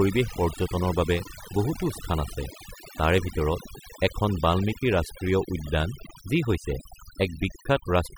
পৰিৱেশ পৰ্যটনৰ বাবে বহুতো স্থান আছে, তাৰে ভিতৰত এখন বাল্মীকি ৰাষ্ট্ৰীয় উদ্যান, যি হৈছে এক বিখ্যাত